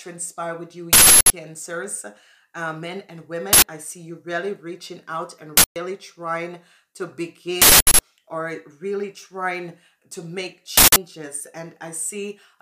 transpired with you young cancers, uh, men and women, I see you really reaching out and really trying to begin or really trying to make changes. And I see